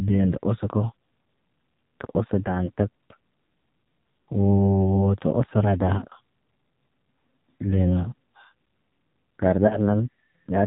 deen nda osoko. Tə oso dan tak. Woo tə oso radaha. Lẽga kardan nan, ya